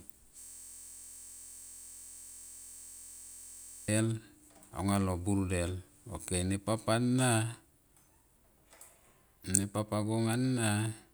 radel aunga lo burdel ok nepap, nepap ana